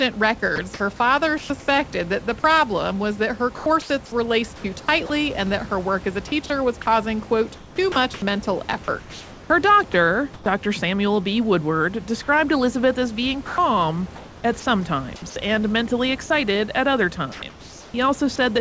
records, her father suspected that the problem was that her corsets were laced too tightly and that her work as a teacher was causing, quote, too much mental effort. Her doctor, Dr. Samuel B. Woodward, described Elizabeth as being calm, at some times and mentally excited at other times. He also said that